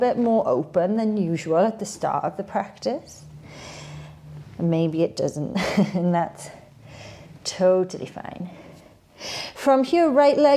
bit more open than usual at the start of the practice. maybe it doesn't, and that's totally fine. From here, right leg